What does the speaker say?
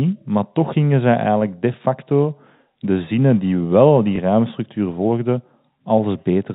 maar toch gingen zij eigenlijk de facto de zinnen die wel die ruimstructuur volgden, als beter